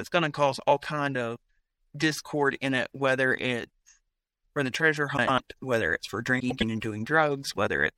going to cause all kind of discord in it, whether it's for the treasure hunt, whether it's for drinking and doing drugs, whether